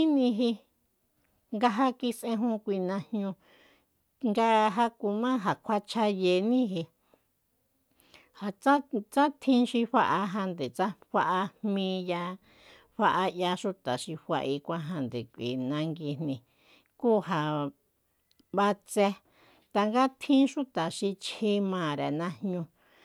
nga ja kis'ejun kui najñúu nga ja kumá ja kuchjayeniji ja tsa tjin xi fa'ajande tsa fa'a jmí ya fa'a 'ya xuta xi fa'ekuajande nde k'ui nanguijni kú ja b'atse tanga tjin xuta xi chji mare najñúu